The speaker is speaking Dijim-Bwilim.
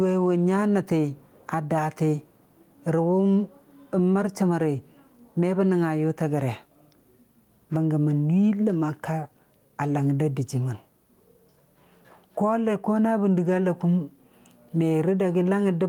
wai wʊn nya nətti, a daati rə wʊn mər chəmməri, me bən nəngnga yʊtə gəre, bənggə mən nuii ləmmang ka langngər da dɨjiimən, ko le ko na bən dɨga ləkən merə dagi langngər də